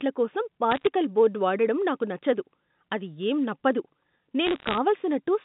కోసం particle board వాడడం నాకు నచ్చదు. అది ఏం నప్పదు, నేను కావలసిన్నట్టు